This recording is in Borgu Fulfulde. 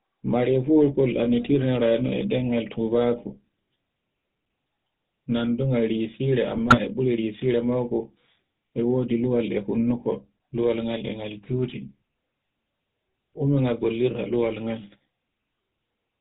Mare fuwwel kol e annditire e ɗengal tubako, nanndugal risire e amma e buri resire maugu e wodi luwal e honduko, luwalngal e ngal juti, ummigal ngol lirra luwal ngal.